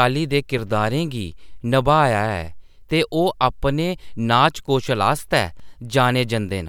चाल्ली दे किरदारें गी नभाया ऐ ते ओह्‌‌ अपने नाच कौशल आस्तै जाने जंदे